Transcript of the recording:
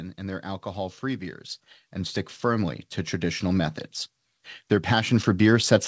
in their alcohol free beers, and stick firmly to traditional methods. Their passion for beer sets them